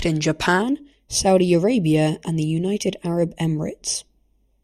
in Japan, Saudi Arabia and the United Arab Emirates.